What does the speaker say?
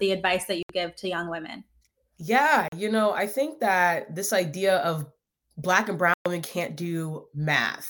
the advice that you give to young women? Yeah, you know, I think that this idea of Black and Brown women can't do math